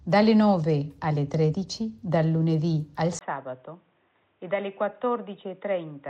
dalle 9 alle 13 dal lunedì al sabato e dalle 14.30